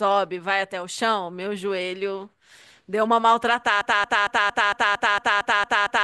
sobe, vai até o chão, meu joelho deu uma maltratada